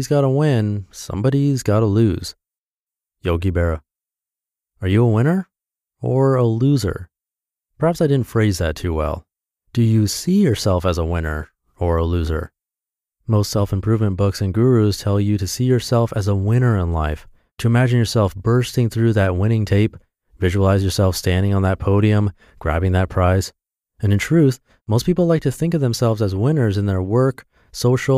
got to win, somebody's got to lose. Yogi Berra. Are you a winner or a loser? Perhaps I didn't phrase that too well. Do you see yourself as a winner or a loser? Most self improvement books and gurus tell you to see yourself as a winner in life, to imagine yourself bursting through that winning tape, visualize yourself standing on that podium, grabbing that prize. And in truth, most people like to think of themselves as winners in their work, social,